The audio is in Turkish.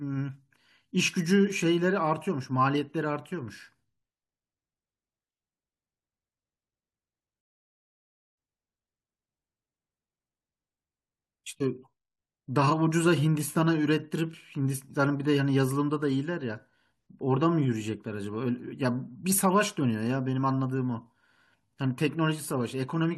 m, iş gücü şeyleri artıyormuş, maliyetleri artıyormuş. İşte daha ucuza Hindistan'a ürettirip Hindistan'ın bir de yani yazılımda da iyiler ya. Orada mı yürüyecekler acaba? Öyle- ya bir savaş dönüyor ya benim anladığım o. Hani teknoloji savaşı, ekonomik